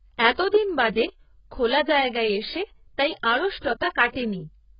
এত দিন বাদে খোলা জায়গায় এসে তাই আড়ষ্টতা কাটেনি